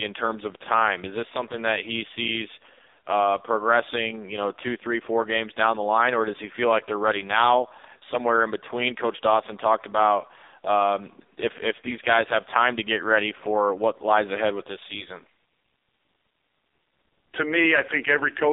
in terms of time? Is this something that he sees uh, progressing, you know, two, three, four games down the line, or does he feel like they're ready now? Somewhere in between, Coach Dawson talked about um, if if these guys have time to get ready for what lies ahead with this season to me, I think every coach